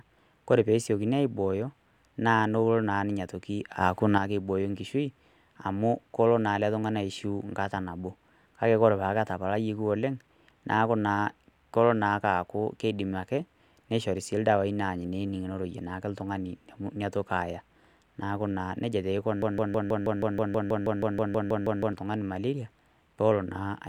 ore pee esiokini aiboyo naa kelo naa ninye aiboyo enkishui amu kelo naa ele tung'ani aishieu enkata nabo kake ore peeku etapalayioki oleng naa kelo naaaku kidim ake nishori ildawai nemenig nitoki Aya neeku nejia eikuna oltung'ani malaria pee elo